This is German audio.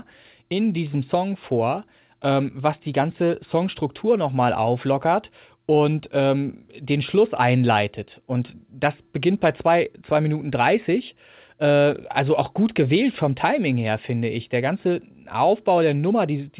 in diesem Song vor, ähm, was die ganze Songstruktur nochmal auflockert und ähm, den Schluss einleitet. Und das beginnt bei 2 Minuten 30 äh, also auch gut gewählt vom Timing her, finde ich. Der ganze Aufbau der Nummer, die, die,